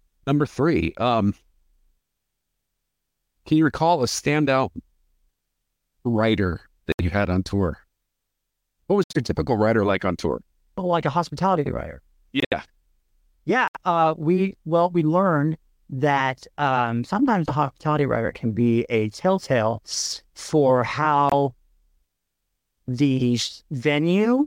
number three. Um, can you recall a standout writer that you had on tour? What was your typical writer like on tour? Oh, like a hospitality writer. Yeah. Yeah. Uh, we well, we learned that um, sometimes a hospitality writer can be a telltale for how the venue